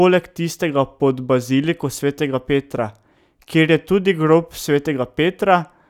poleg tistega pod baziliko svetega Petra, kjer je tudi grob svetega Petra,